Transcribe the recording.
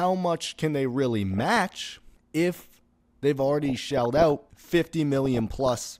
much can they really match if they've already shelled out 50 million plus